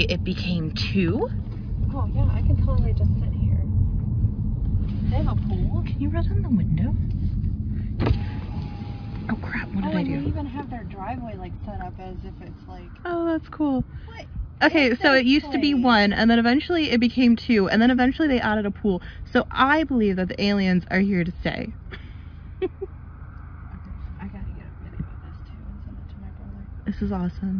it became two. Oh, yeah, I can totally just sit here. They have a pool. Can you run on the window? Oh, crap, what did oh, I do? they even have their driveway, like, set up as if it's, like... Oh, that's cool. What? Okay, so it used to be one, and then eventually it became two, and then eventually they added a pool. So I believe that the aliens are here to stay. okay, I gotta get a video of this too and send it to my brother. This is awesome.